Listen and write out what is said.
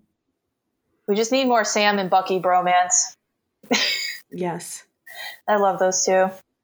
We just need more Sam and Bucky bromance. yes. I love those two.